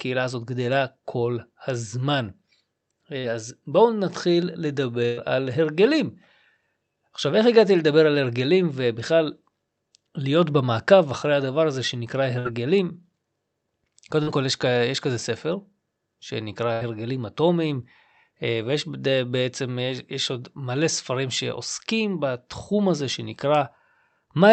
הקהילה הזאת גדלה כל הזמן. אה, אז בואו נתחיל לדבר על הרגלים. עכשיו, איך הגעתי לדבר על הרגלים ובכלל להיות במעקב אחרי הדבר הזה שנקרא הרגלים? קודם כל, יש, יש כזה ספר שנקרא הרגלים אטומיים, אה, ויש בעצם, יש, יש עוד מלא ספרים שעוסקים בתחום הזה שנקרא מה